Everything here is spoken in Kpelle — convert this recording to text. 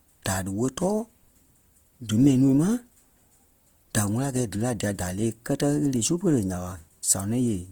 daa diwóli tɔɔ dímɛi nuu ma da wɛ̀li a gɛɛ di lí a dia daa lee kɛ́tɛ ɣele su pere nya ɓa Sanɔye